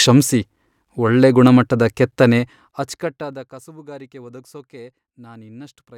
ಕ್ಷಮ್ಸಿ, ಒಳ್ಳೆ ಗುಣಮಟ್ಟದ ಕೆತ್ತನೆ, ಅಚ್ಕಟ್ಟಾದ ಕಸುಬುಗಾರಿಕೆ ಒದಗ್ಸೋಕೆ ನಾನ್ ಇನ್ನಷ್ಟ್